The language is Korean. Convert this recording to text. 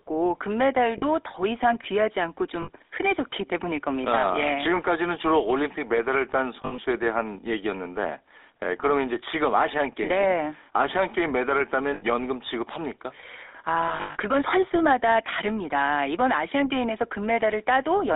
금메달도 더 이상 귀하지 않고 좀 흔해졌기 때문일 겁니다. 아, 예. 지금까지는 주로 올림픽 메달을 딴 선수에 대한 얘기였는데 예, 그러면 이제 지금 아시안 게임 네. 아시안 게임 메달을 따면 연금 지급합니까? 아, 그건 선수마다 다릅니다. 이번 아시안 게임에서 금메달을 따도